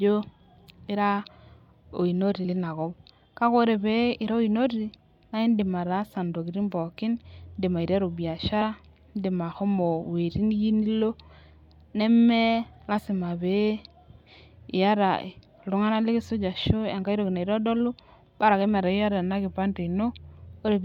ira oinoto leina kop. kake ore pee ira oinoto naa idim ataasa ntokitin pookin. idim aiteru biashara. idim ashomo iwuejitin niyieu nilo. neme lasima pee iyata iltunganak likisuj ashu enkae toki naitodolu bora ake metaa iyata ena kipande ino. ore pee